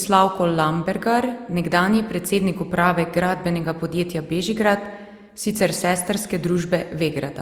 Slavko Lambergar, nekdanji predsednik uprave Gradbenega podjetja Bežigrad, sicer sestrske družbe Vegrada.